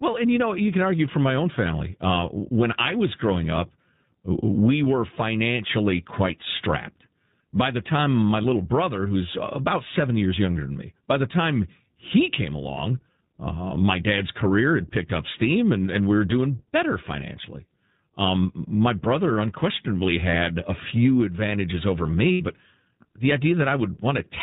well and you know you can argue for my own family uh, when i was growing up we were financially quite strapped by the time my little brother, who's uh, about seven years younger than me, by the time he came along, uh, my dad's career had picked up steam and, and we were doing better financially. Um, my brother unquestionably had a few advantages over me, but the idea that I would want to